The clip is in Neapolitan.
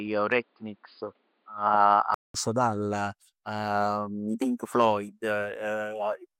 a Lucio Dalla, ai Pink Floyd,